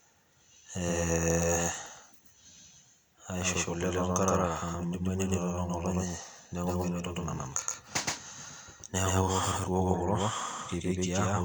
eee, aisho kule too nkarara. amu idimayu netuata noo ng'otonye neeku metii entoki nanak. neeku irkuoo kulo